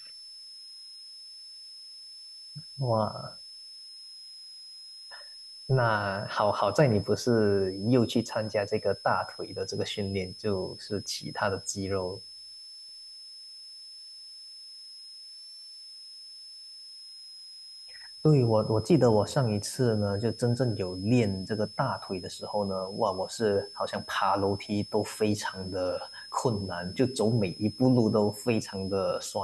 哇，那好好在你不是又去参加这个大腿的这个训练，就是其他的肌肉。对，我我记得我上一次呢，就真正有练这个大腿的时候呢，哇，我是好像爬楼梯都非常的困难，就走每一步路都非常的酸